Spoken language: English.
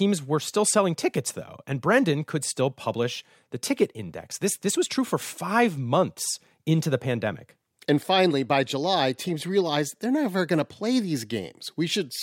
teams were still selling tickets though, and Brandon could still publish the ticket index. This this was true for 5 months into the pandemic. And finally, by July, teams realized they're never going to play these games. We should